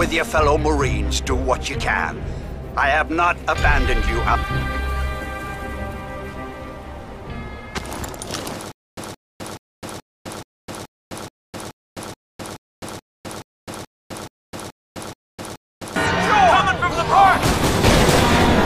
with your fellow Marines, do what you can. I have not abandoned you up. secure! Coming from the park!